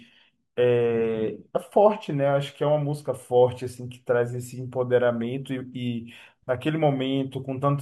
é, é forte, né? Acho que é uma música forte, assim, que traz esse empoderamento e, e naquele momento, com tantos